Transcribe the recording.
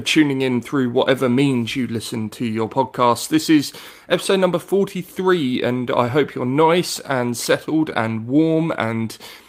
tuning in through whatever means you listen to your podcast. This is episode number 43, and I hope you're nice and settled and warm and